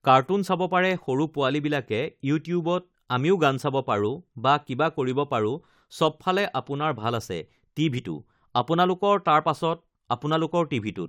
cartoon চাব পাৰে সৰু পোৱালীবিলাকে ইউটিবত, আমিও গান চাব পাৰোঁ বা কিবা কৰিব পাৰোঁ, চবফালে আপোনাৰ ভাল আছে টিভিটো আপোনালোকৰ তাৰ পাছত আপোনালোকৰ টিভিটোত